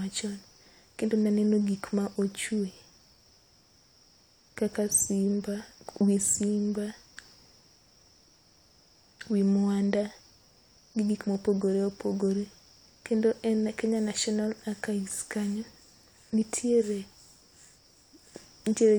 ma chon. kendo ne aneno gik ma ochwe kaka simba, wi simba, wi mwanda gi gik ma opogore opogore. Kendo e Kenya National Archives kanyo nitiere, nitiere